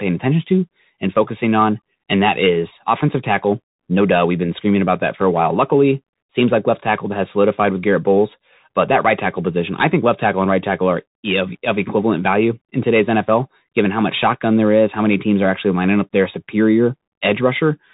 paying attention to and focusing on, and that is offensive tackle. No duh, we've been screaming about that for a while. Luckily, seems like left tackle has solidified with Garett Bolles, but that right tackle position, I think left tackle and right tackle are of, of equivalent value in today's NFL, given how much shotgun there is, how many teams are actually lining up their superior edge rusher